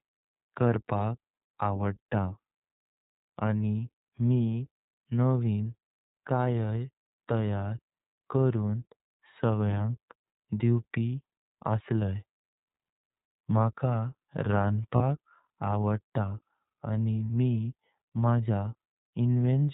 करपाक आवडता। आणि मी नवीन कायक तयार करून सगळ्यांग दिवपी असलाय। मका रानपाक आवडता आणि मी माजा इन्व्हेंशन